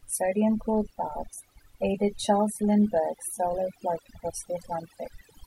sodium-cooled valves aided Charles Lindbergh's solo flight across the Atlantic.